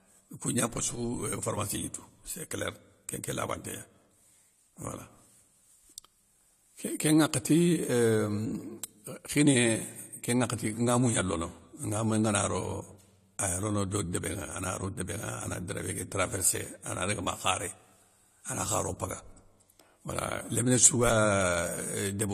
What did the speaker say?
i kougna mpossou éuuuh pharmassi gnitou, sé claire kén nké labanté gnani, wala. Ké kén nŋakhati éuuuhh khiŋé kén ŋakhati nŋamou gna lono, nŋamé ngana ro, ay rono do débé nŋa ana ro débé ŋa, ana dérwéé ké travérssé ana daga ma kharé, ana kharou mpaga, wala. Léminé sou ga